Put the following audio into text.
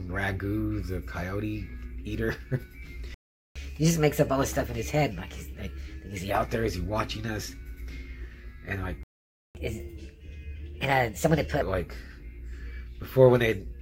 Ragu, the coyote eater. he just makes up all this stuff in his head. Like, he's, like, is he out there? Is he watching us? And like, is, and uh, someone had put like, before when they